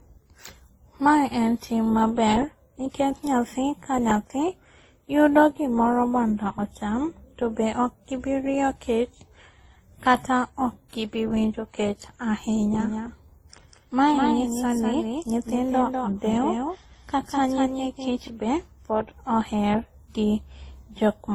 Mae en tim maber nikech nyathi ka nyathi yudo gimoro mondo ocham, tobe okgibiriyo kech, kata okgibiwinjo kech ahinya. Mae nyisoni nyithindo odeu kata nyithi kich be pod oher gi